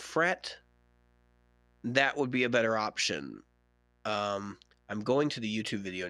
fret, that would be a better option. Um, I'm going to the YouTube video